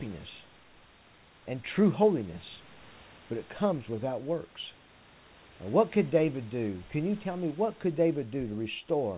happiness and true holiness, but it comes without works. Uh, what could David do? Can you tell me what could David do to restore